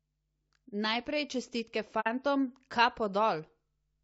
Najprej čestitke fantom, kapo dol!